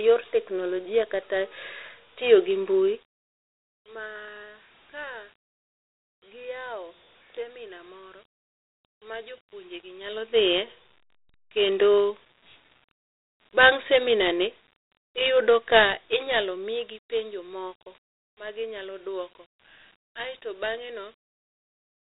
yor teknologia kata tiyo gi mbui ma ka gi yawo seminar moro ma jopunjre gi nyalo dhiye kendo bang' seminar ni iyudo ka inyalo mi gi penjo moko ma gi nyalo dwoko. Aito bang'e no